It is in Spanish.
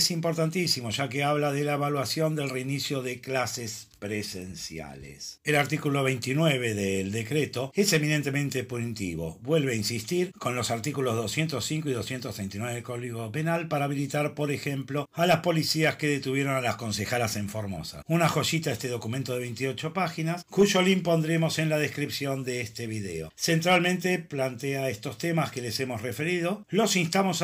es importantísimo, ya que habla de la evaluación del reinicio de clases presenciales. El artículo 29 del decreto es eminentemente punitivo. Vuelve a insistir con los artículos 205 y 239 del Código Penal para habilitar, por ejemplo, a las policías que detuvieron a las concejalas en Formosa. Una joyita este documento de 28 páginas, cuyo link pondremos en la descripción de este video. Centralmente plantea estos temas que les hemos referido. Los instamos